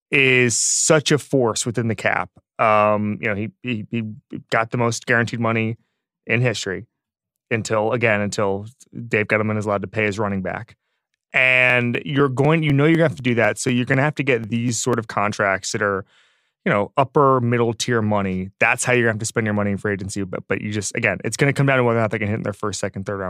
is such a force within the cap. Um, you know, he, he he got the most guaranteed money in history until again until Dave Gettleman is allowed to pay his running back. And you're going, you know, you're going to have to do that. So you're going to have to get these sort of contracts that are, you know, upper middle tier money. That's how you're going to have to spend your money in free agency. But but you just again, it's going to come down to whether or not they can hit in their first, second, third round